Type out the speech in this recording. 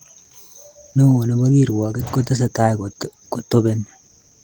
Neo nebo kirwoket kotesetai kotobeni,